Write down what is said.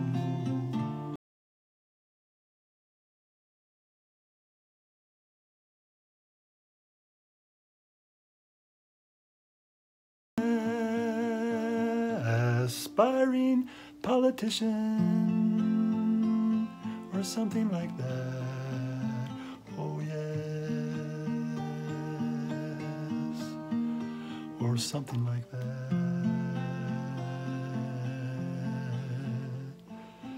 aspiring politician or something like that. Oh, yes, or something like that.